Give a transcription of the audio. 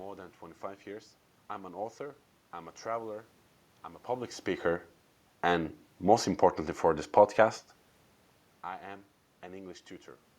more than 25 years. I'm an author, I'm a traveler, I'm a public speaker, and most importantly for this podcast, I am an English tutor.